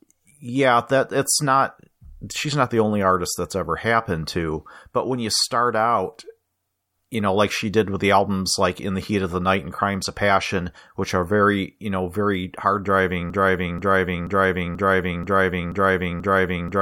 yeah, that it's not. She's not the only artist that's ever happened to, but when you start out, you know, like she did with the albums like "In the Heat of the Night" and "Crimes of Passion," which are very, you know, very hard driving,